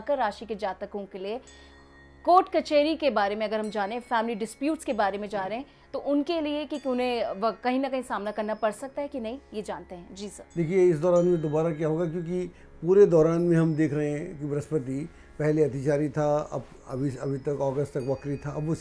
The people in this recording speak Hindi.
मकर राशि के जातकों के लिए कोर्ट कचहरी के बारे में अगर हम जाने फैमिली डिस्प्यूट्स के बारे में जा रहे हैं तो उनके लिए कि उन्हें कहीं ना कहीं सामना करना पड़ सकता है कि नहीं ये जानते हैं जी सर देखिए इस दौरान में दोबारा क्या होगा क्योंकि पूरे दौरान में हम देख रहे हैं कि बृहस्पति पहले अतिचारी था अब अभी अभी तक अगस्त तक वक्री था अब वो